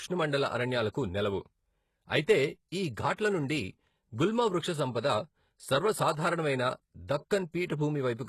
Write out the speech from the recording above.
ఉష్ణ మండల అరణ్యాలకు నెలవు, అయితే ఈ ఘాట్ల నుండి గుల్మ వృక్షసంపద సర్వసాధారణమైన దక్కన్ పీఠభూమి వైపుకి